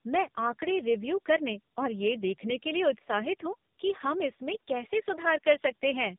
मैं आकड़े रिव्यू करने और ये देखने के लिए उत्साहित हूँ कि हम इसमें कैसे सुधार कर सकते हैं।